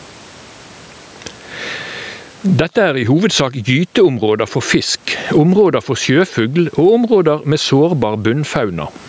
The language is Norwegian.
Dette er i hovedsak gyteområder for fisk, områder for sjøfugl og områder med sårbar bunnfauna.